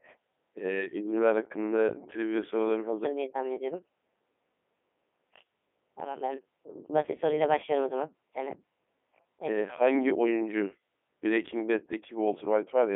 Ee, ünlüler hakkında trivia soruların hazır diye tahmin ediyorum. Tamam ben basit soruyla başlıyorum o zaman. Sana. Ee, hangi oyuncu Breaking Bad'deki Walter White var